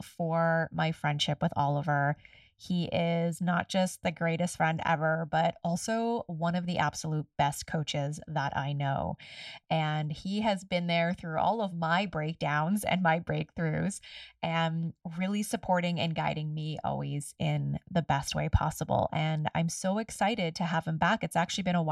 for my friendship with Oliver. He is not just the greatest friend ever, but also one of the absolute best coaches that I know. And he has been there through all of my breakdowns and my breakthroughs and um, really supporting and guiding me always in the best way possible. And I'm so excited to have him back. It's actually been a